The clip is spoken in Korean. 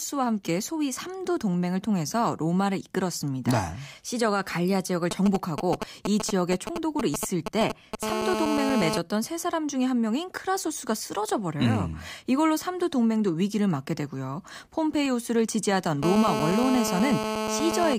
함께 소위 3두 동맹을 통해서 로마를 이끌었습니다. 네. 시저가 갈리아 지역을 정복하고 이 지역의 총독으로 있을 때3두 동맹을 맺었던 세 사람 중에 한 명인 크라수스가 쓰러져 버려요. 음. 이걸로 3두 동맹도 위기를 맞게 되고요. 폼페이우스를 지지하던 로마 원론에서는 시저에게